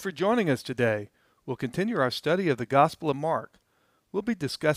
for joining us today. We'll continue our study of the Gospel of Mark. We'll be discussing